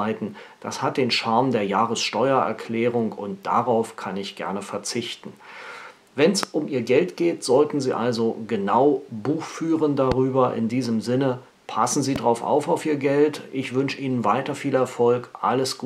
Das hat den Charme der Jahressteuererklärung und darauf kann ich gerne verzichten. Wenn es um Ihr Geld geht, sollten Sie also genau Buch führen darüber. In diesem Sinne, passen Sie drauf auf auf Ihr Geld. Ich wünsche Ihnen weiter viel Erfolg, alles